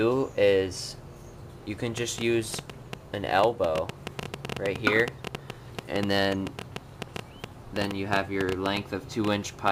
do is you can just use an elbow right here. And then, then you have your length of two inch